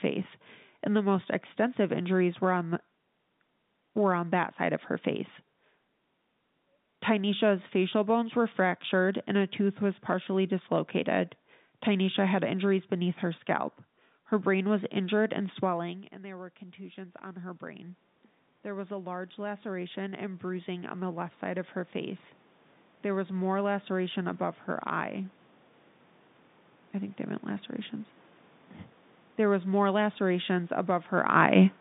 face, and the most extensive injuries were on the, were on that side of her face. Tynisha's facial bones were fractured and a tooth was partially dislocated. Tynisha had injuries beneath her scalp. Her brain was injured and swelling, and there were contusions on her brain. There was a large laceration and bruising on the left side of her face. There was more laceration above her eye. I think they meant lacerations. There was more lacerations above her eye,